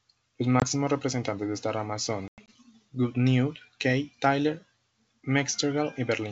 Los máximos representantes de esta rama son: Goodenough, Kay, Tyler, Metzger y Berlín.